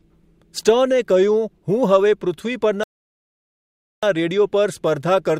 સ્ટર્ને કહ્યું, 'હું હવે પૃથ્વી પરના રેડિયો પર સ્પર્ધા